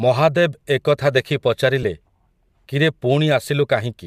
ମହାଦେବ୍ ଏ କଥା ଦେଖି ପଚାରିଲେ, କିରେ ପୁଣି ଆସିଲୁ କାହିଁକି ।